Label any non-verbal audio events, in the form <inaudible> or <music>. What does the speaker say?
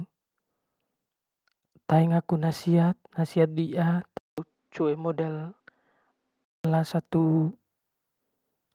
<unintelligible> aku nasihat, nasihat di'a tau coo modeln ala satu